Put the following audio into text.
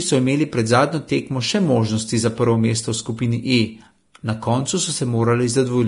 so imeli pred zadnjo tekmo še možnosti za prvo mesto v skupini E, na koncu so se morali zadovoljiti